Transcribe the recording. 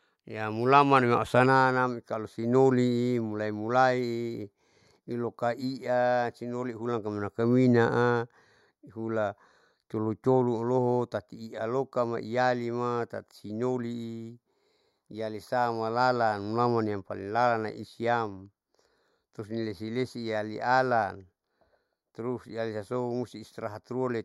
Ya mulaman ausananam italu sinoli mulai mulai iloka ian sinolihulan sinakamina hula colucoluloho tati ialoka maiiali ma tati sinoli ialisa malalan mulaman iaympaling lalan teisiam, terus nilesilesi ialialan terus ialisa sou musti strahat luan